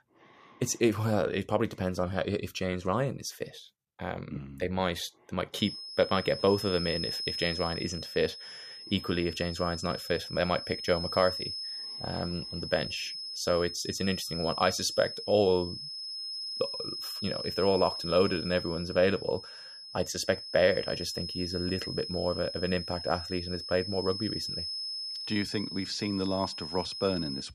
It's it, well, it probably depends on how if James Ryan is fit. Um, mm. They might they might keep but might get both of them in if, if James Ryan isn't fit. Equally, if James Ryan's not fit, they might pick Joe McCarthy um, on the bench. So it's it's an interesting one. I suspect all you know if they're all locked and loaded and everyone's available, I'd suspect Baird. I just think he's a little bit more of, a, of an impact athlete and has played more rugby recently. Do you think we've seen the last of Ross Byrne in this